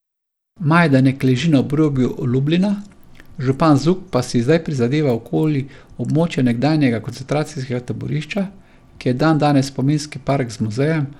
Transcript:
Majdanek leži na obrobju Lublina, župan Zuk pa si zdaj prizadeva okoli območja nekdanjega koncentracijskega taborišča, ki je dandanes spominski park z muzejem,